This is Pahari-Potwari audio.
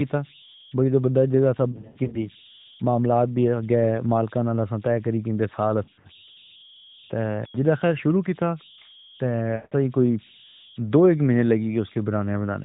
کیتا بڑی زبردست جگہ اسا بنائی کندی ماملات وی اسا اگہ تہ کری کندے سال آستہ ،تہ جسہ خیر شروع کیتا اسا کی کوئی دو اک مہینے لئی گئے اسی بنانیو